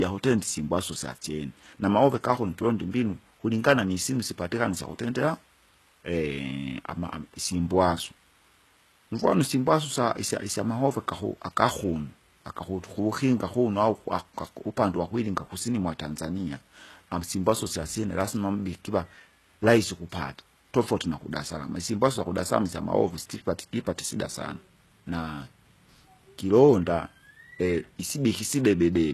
Ijakutenda isimbwasu syasyene, namaoveka kuno kuonda imbinu, kulingana nisyinu sipatikana syakutindira? ama- ama isimbwasu, mfwano isimbwasu sa isya- isyamahoveka ku- akakumu, akaku tukuvukinga kuno au ukwa- ukaku upande wakwiringa kusini mwa Tanzani. Amsimbasu syasyene lasima mubikiva, rahisi ukupata, tofauti nakudasalama, isimbaso syakudasalama slamahovu stipata ikipata isida sana, na, kilonda! isibiki sidebe debi,